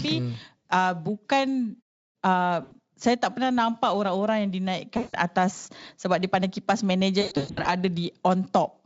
mm. uh, bukan uh, saya tak pernah nampak orang-orang yang dinaikkan atas sebab dia pandai kipas manager tu berada di on top